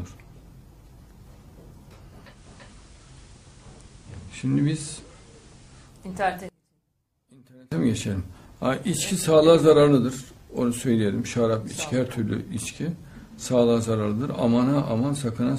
olur. Şimdi biz İnternete geçelim. İnternete mi geçelim? Ha, içki sağlığa zararlıdır. Onu söyleyelim. Şarap, içki, her türlü içki sağlığa zararlıdır. Amana aman, sakına